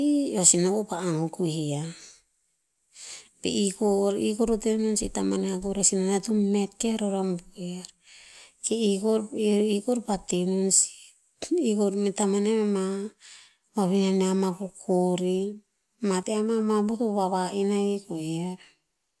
i, eoh pasi noh kopah agoeh yiah. Peh i kor- i kor to teh menon sih taman niah kor eh sinan niah to met keh roh rabuer. Ke i kor- i kor pah tenon sih. I kor meh taman niah mea ma vavinen niah ama kokori. Ma te ama abuabuh to vavaen ahik ko er.